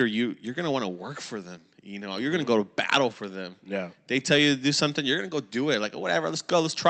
you you're gonna want to work for them. You know, you're gonna go to battle for them. Yeah. They tell you to do something, you're gonna go do it. Like whatever, let's go, let's try